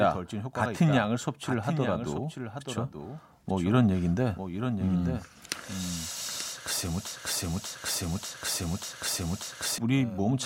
덜 찌는 효과가 있다. 같은 양을 섭취를 하더라도 그렇죠. 뭐 이런 얘기인데 음. 글쎄 뭐 우리 몸